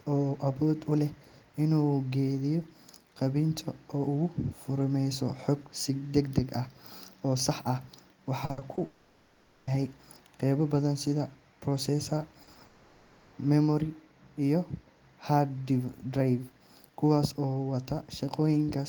oo awood u leh inuu kaydiyo, habeeyo, oo uu farsameeyo xog si degdeg ah oo sax ah. Waxa uu ka yahay qaybo badan sida processor, memory, iyo hard drive, kuwaas oo wada shaqeeya